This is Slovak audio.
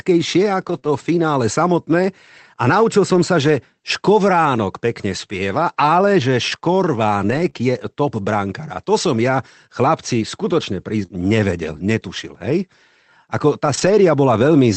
ako to finále samotné, a naučil som sa, že Škovránok pekne spieva, ale že Škorvánek je top brankár. A to som ja, chlapci, skutočne pri... nevedel, netušil, hej? Ako tá séria bola veľmi